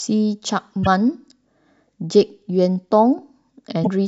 See Chak Mun Jek Yeun Thong and Henry